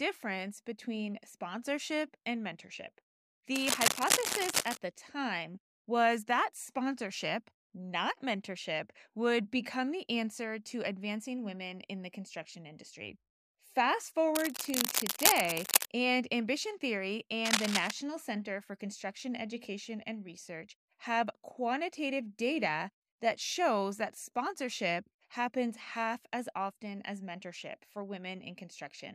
difference between sponsorship and mentorship. The hypothesis at the time was that sponsorship, not mentorship, would become the answer to advancing women in the construction industry. Fast forward to today, and Ambition Theory and the National Center for Construction Education and Research have quantitative data that shows that sponsorship happens half as often as mentorship for women in construction.